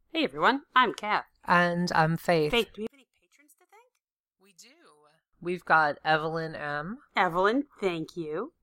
Hey everyone, I'm Kath. And I'm Faith. Faith, do we have any patrons to thank? We do. We've got Evelyn M. Evelyn, thank you